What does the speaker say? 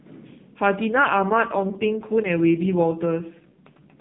Hartinah Ahmad Ong Teng Koon and Wiebe Wolters